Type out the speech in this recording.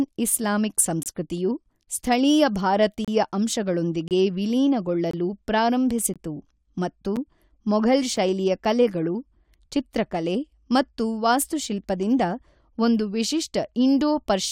Persian Islamic ಸಂಸ್ಕೃತಿಯು ಸ್ಥಳೀಯ ಭಾರತೀಯ ಅಂಶಗಳೊಂದಿಗೆ ವಿಲೀನಗೊಳ್ಳಲು ಪ್ರಾರಂಭಿಸಿತು ಮತ್ತು ಮೊಘಲ್ ಶೈಲಿಯ ಕಲೆಗಳು, ಚಿತ್ರಕಲೆ ಮತ್ತು ವಾಸ್ತುಶಿಲ್ಪದಿಂದ ಒಂದು ವಿಶಿಷ್ಟ ಇಂಡೋ-ಪರ್ಷಿಯನ್